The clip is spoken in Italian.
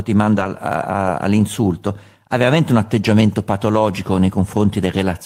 ti manda a, a, all'insulto, ha veramente un atteggiamento patologico nei confronti del